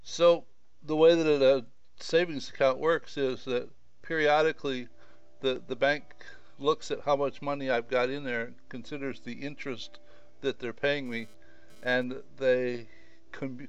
So the way that a savings account works is that periodically the, the bank looks at how much money I've got in there, considers the interest that they're paying me, and they com-